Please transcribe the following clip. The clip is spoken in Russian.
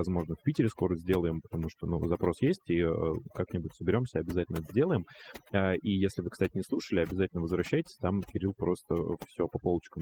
возможно, в Питере скоро сделаем, потому что, ну, запрос есть, и как-нибудь соберемся, обязательно это сделаем. И если вы, кстати, не слушали, обязательно возвращайтесь, там Кирилл просто все по полочкам